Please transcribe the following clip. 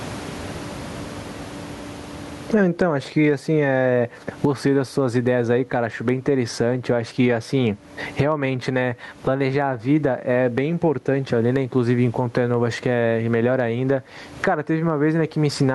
Não, então, acho que assim, é, gostei das suas ideias aí, cara, acho bem interessante. Eu acho que assim, realmente, né, planejar a vida é bem importante ali, né? Inclusive, enquanto é novo, acho que é melhor ainda. E, cara, teve uma vez, né, que me ensinaram,